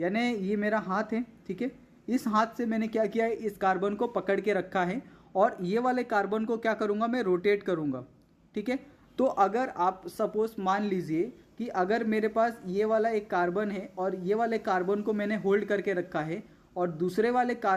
यानी ये मेरा हाथ है ठीक है इस हाथ से मैंने क्या किया है इस कार्बन को पकड़ के रखा है और ये वाले कार्बन को क्या करूँगा मैं रोटेट करूँगा ठीक है तो अगर आप सपोज़ मान लीजिए कि अगर मेरे पास ये वाला एक कार्बन है और ये वाले कार्बन को मैंने होल्ड करके रखा है और दूसरे वाले